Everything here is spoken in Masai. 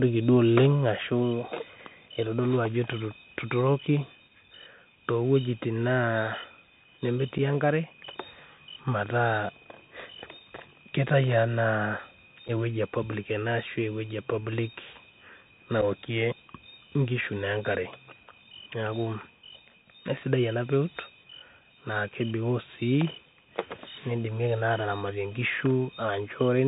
duo oleng arashu eitodolu ajo etutu etuturoki towuejitin naa nemetii enkare mataa keitai anaa ewueji e public ena ashu ewueji e public naokie inkishu naa enkare neaku aisidai ena peut naa kebiko osii nidimieki naa ataramata inkishu anchoren